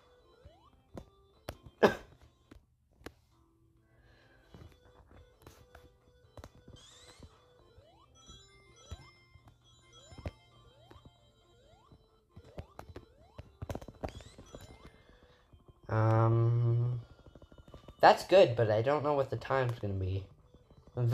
um, that's good, but I don't know what the time's gonna be. I'm